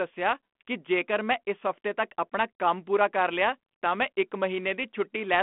ਦੱਸਿਆ ਕਿ ਜੇਕਰ ਮੈਂ ਇਸ ਹਫ਼ਤੇ ਤੱਕ ਆਪਣਾ ਕੰਮ ਪੂਰਾ ਕਰ ਲਿਆ ਤਾਂ ਮੈਂ ਇੱਕ ਮਹੀਨੇ ਦੀ ਛੁੱਟੀ ਲੈ